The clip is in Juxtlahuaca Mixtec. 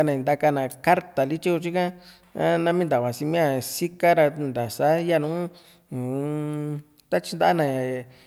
ntaka na karta li tyo tyika a nami nta vasi mia siíka ra nta sa´ya nu uu-m ta tyinta na ña